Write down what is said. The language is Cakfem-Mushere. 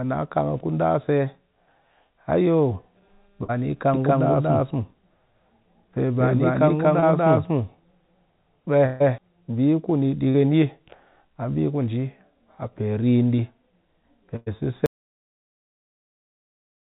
na kang a ku das yi! Hoyo bani kang a ku das muu pee bani kang ku das muu be ku ni dighin yi a be ku nji a pee rin i pe seze